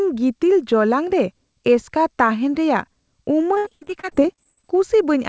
ᱤᱧ ᱜᱤᱛᱤᱞ ᱡᱚᱞᱟᱝ ᱨᱮ ᱮᱥᱠᱟᱨ ᱛᱟᱦᱮᱱ ᱨᱮᱭᱟᱜ ᱩᱢᱟᱹᱱ ᱤᱫᱤᱠᱟᱛᱮ ᱠᱩᱥᱤ ᱵᱟᱹᱧ